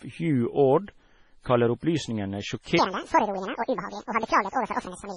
Hugh Orde kaller opplysningene «sjokkerende, foruroligende og ubehagelig», og har beklaget overfor ofrenes familier.